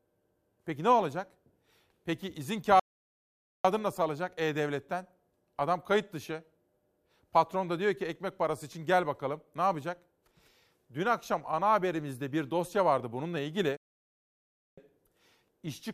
Peki ne olacak? Peki izin kağıdını nasıl alacak E-Devlet'ten? Adam kayıt dışı. Patron da diyor ki ekmek parası için gel bakalım. Ne yapacak? Dün akşam ana haberimizde bir dosya vardı bununla ilgili. İşçi